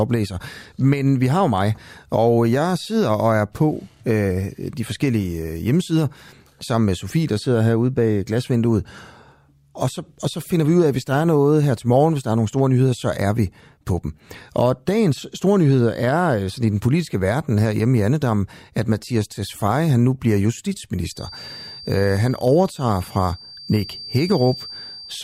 nyhedsoplæser, men vi har jo mig, og jeg sidder og er på øh, de forskellige øh, hjemmesider, sammen med Sofie, der sidder herude bag glasvinduet, og så, og så finder vi ud af, at hvis der er noget her til morgen, hvis der er nogle store nyheder, så er vi på dem. Og dagens store nyhed er øh, sådan i den politiske verden her hjemme i Annedam, at Mathias Tesfaye, han nu bliver justitsminister. Øh, han overtager fra Nick Hækkerup,